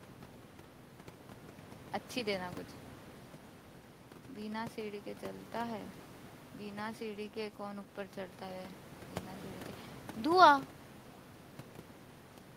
अच्छी देना कुछ। बिना सीढ़ी के चलता है बिना सीढ़ी के कौन ऊपर चढ़ता है बिना सीढ़ी के धुआं